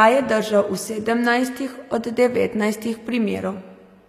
je držal v sedemnajstih od devetnajstih primerov.